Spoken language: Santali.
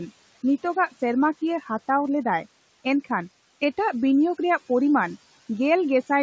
ᱱᱤᱛᱚᱜᱟᱜ ᱥᱮᱨᱢᱟᱠᱤᱭᱟᱹ ᱦᱟᱛᱟᱣ ᱞᱮᱫᱟᱭ, ᱮᱱᱠᱷᱟᱱ ᱮᱴᱟᱜ ᱵᱤᱱᱤᱭᱳᱠ ᱨᱮᱭᱟᱜ ᱯᱚᱨᱤᱢᱟᱱ ᱜᱮᱞ ᱜᱮᱥᱟᱭ